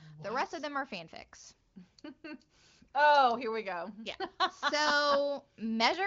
What? The rest of them are fanfics. oh, here we go. Yeah. So, Measure